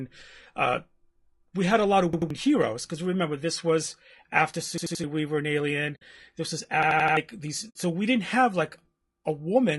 Uh, we had a lot of women heroes because remember, this was after Sigourney Weaver and Alien. This was after like these. So we didn't have like a woman